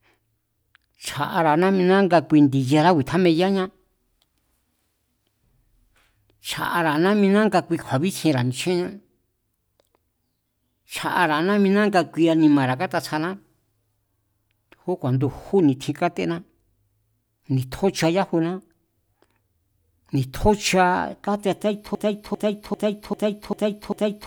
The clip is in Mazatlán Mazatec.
chja̱'ara̱a na̱'miná nga ndi̱yará ku̱i̱tjameyáñá, chja̱'ara̱a ná'mina nga kui kju̱a̱bítsjienra̱ ni̱chjenñá, chja̱'ara̱a na̱'mina nga kui anima̱ra̱ kátatsjana tu̱úku̱a̱n ndujú ni̱tjin káténá, ni̱tjóchaña yájuna, katatsítjókíé